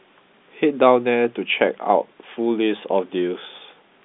head down here to check out full list of deals